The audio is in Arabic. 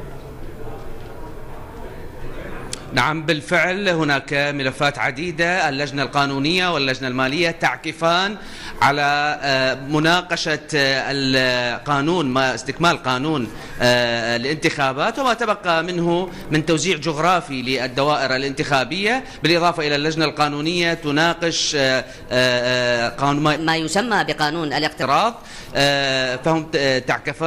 نعم بالفعل هناك ملفات عديدة اللجنة القانونية واللجنة المالية تعكفان على آه، مناقشة آه، القانون ما استكمال قانون آه، الانتخابات وما تبقى منه من توزيع جغرافي للدوائر الانتخابية بالإضافة إلى اللجنة القانونية تناقش ما يسمى بقانون الاقتراض فهم تعكفان